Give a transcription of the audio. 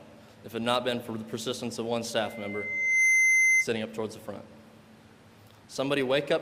if it had not been for the persistence of one staff member sitting up towards the front. Somebody wake up